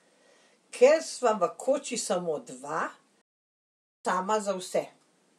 Ker sva v koči samo dva, sama za vse.